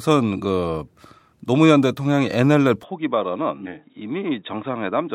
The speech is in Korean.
우선 그 노무현 대통령이 NLL 포기 발언은 네. 이미 정상회담